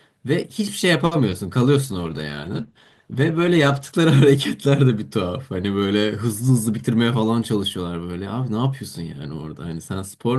Ve hiçbir şey yapamıyorsun. Kalıyorsun orada yani. Ve böyle yaptıkları hareketler de bir tuhaf. Hani böyle hızlı hızlı bitirmeye falan çalışıyorlar böyle. Abi ne yapıyorsun yani orada? Hani sen spor